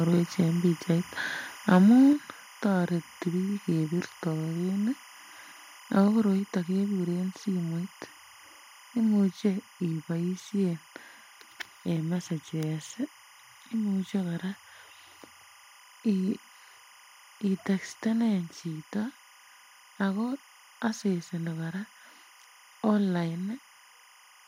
en pichait amun toreti biik kebirtoen ago koroiton kekuren simoit. Imuche iboisien en messages imuche kora itekstenen chito akseseni kora onlain